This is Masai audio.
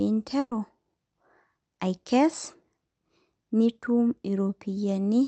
interu aikes nitum iropiani